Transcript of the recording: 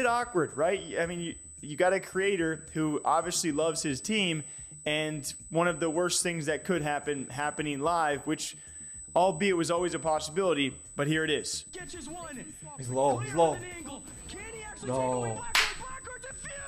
awkward, right? I mean, you, you got a creator who obviously loves his team, and one of the worst things that could happen happening live, which albeit was always a possibility, but here it is. He's low. He's low. No.